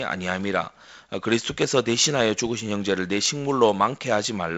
아니함이라. 아, 그리스도께서 대신하여 죽으신 형제를 내 식물로 많게 하지 말라.